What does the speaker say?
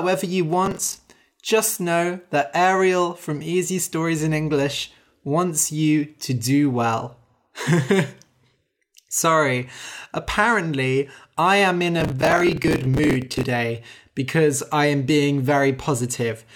however you want, just know that Ariel from Easy Stories in English wants you to do well. Sorry, apparently I am in a very good mood today because I am being very positive.